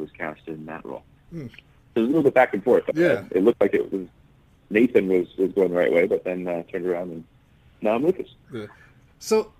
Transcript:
was cast in that role. Hmm. So it was a little bit back and forth. Yeah, it, it looked like it was Nathan was was going the right way, but then uh, turned around and now I'm Lucas. Yeah. So